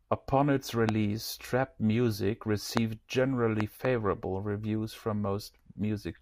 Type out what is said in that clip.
Upon its release, "Trap Muzik" received generally favorable reviews from most music